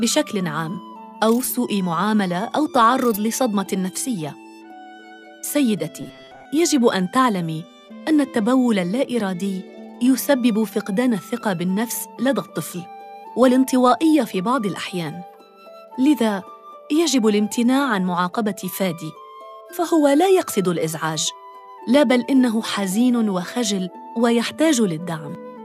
بشكل عام أو سوء معاملة أو تعرض لصدمة نفسية. سيدتي، يجب أن تعلمي أن التبول اللا إرادي يسبب فقدان الثقة بالنفس لدى الطفل والانطوائية في بعض الأحيان. لذا يجب الامتناع عن معاقبه فادي فهو لا يقصد الازعاج لا بل انه حزين وخجل ويحتاج للدعم